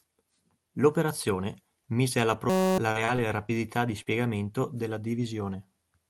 L'operazione mise alla prova la reale rapidità di spiegamento della divisione.